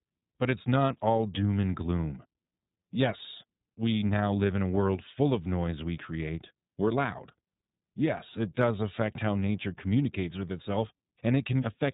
But it's not all doom and gloom. Yes, we now live in a world full of noise we create. We're loud. Yes, it does affect how nature communicates with itself, and it can affect